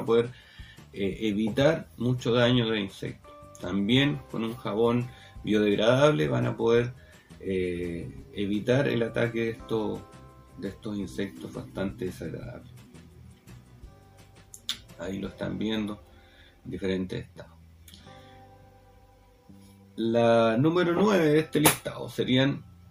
poder eh, evitar mucho daño de insectos. También con un jabón biodegradable van a poder eh, evitar el ataque de de estos insectos bastante desagradables. Ahí lo están viendo en diferentes estados. La número 9 de este listado serían